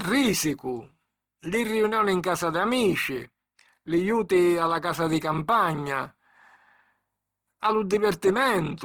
Rìsiku, li riunioni 'n casa di amici, li juti a la casa di campagna, a lu divertimentu,